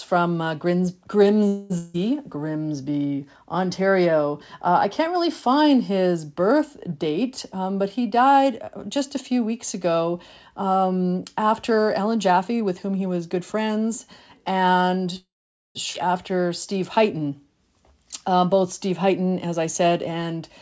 from uh, Grimsby, Grimsby, Ontario. Uh, I can't really find his birth date, um, but he died uh, just a few weeks ago um, after Ellen Jaffe, with whom he was good friends, and shortly after Steve Heighton, um, both Steve Heighton, as I said, and